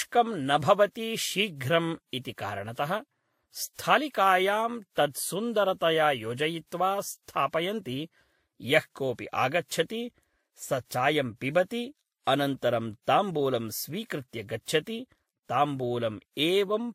शुष्कं न भवति शीघ्रम् इति कारणतः स्थालिकायां तद् सुन्दरतया योजयित्वा स्थापयन्ति यः कोपि आगच्छति स चायं पिबति अनन्तरं ताम्बूलम् स्वीकृत्य गच्छति ताम्बुलम् एवं